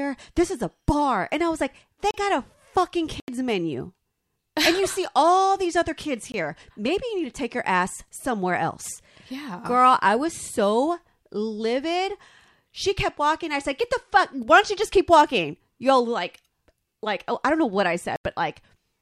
This is a bar. And I was like, they got a fucking kids menu. And you see all these other kids here. Maybe you need to take your ass somewhere else. Yeah. Girl, I was so livid. She kept walking. I said, "Get the fuck! Why don't you just keep walking? You'll like, like, oh, I don't know what I said, but like,